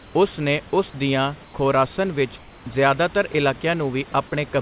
ਉਸ ਨੇ ਉਸ ਦੀਆਂ ਖੋਰਾਸਨ ਵਿੱਚ ਜ਼ਿਆਦਾਤਰ ਇਲਾਕਿਆਂ ਨੂੰ ਵੀ ਆਪਣੇ